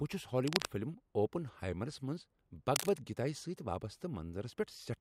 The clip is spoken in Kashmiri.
چھس ہالی ووڈ فلم "اوپن ہائیمر"س منٛز بھگود گیتایہ سٕتۍ وابسطہٕ منظرس پیٹھ سیٹھاہ